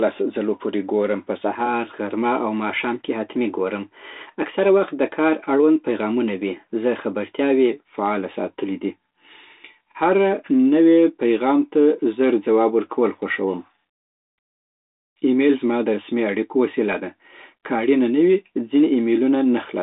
لس ځلو پورې ګورم. په سهار، غرمه او ماښام کې حتمي ګورم. اکثره وخت د کار اړوند پیغامونه وي. زه خبرتیاوې فعاله ساتلې دي. هره نوې پیغام ته زر ځواب ورکول خوښوم. ایمیل زما د رسمي اړیکو وسیله ده. که اړینه نه وي، ځینې ایمیلونه نه